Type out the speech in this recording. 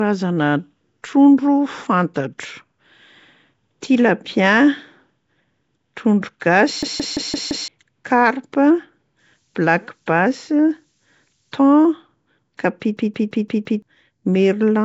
karazana trondro fantatro: tilapia, trondro gasy, karpa, black bass, thon, capitaine, merlan,